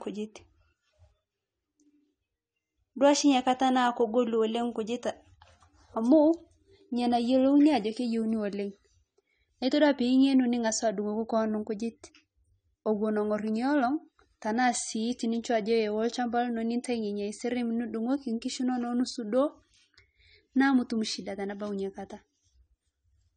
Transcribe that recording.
nkujit ,dua shii nyia kata naa kogolu ole nkujit amu nyia nayelouni ajoo keyieuni ole naa todua piingenu ningasu adungoki koon nkujit owuon ogor nyia olong' taanaa si inchoo ajo ewuo nchamba lino nitai nenyia asirim nidungoki kishu inonoo naaku mutum shida tenabau nyiaparii.